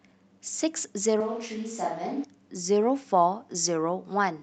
six zero three seven zero four zero one